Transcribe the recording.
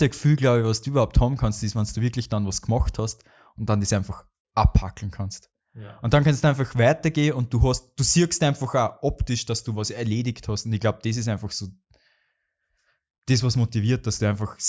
Gefühl, glaube ich, was du überhaupt haben kannst, ist, wenn du wirklich dann was gemacht hast und dann das einfach abhackeln kannst. Und dann kannst du einfach weitergehen und du hast, du siehst einfach auch optisch, dass du was erledigt hast. Und ich glaube, das ist einfach so das, was motiviert, dass du einfach